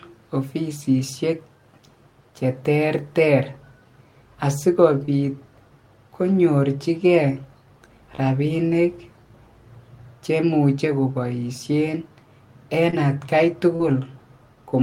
ofisisiek che ter ter asikopit konyorchingei rapinik cheimuche koboishe en atkai tugul